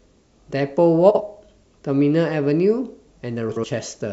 Depot Walk Terminal Avenue and The Rochester